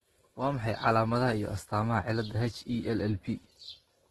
Waa maxay calaamadaha iyo astaamaha cilada HELLP ?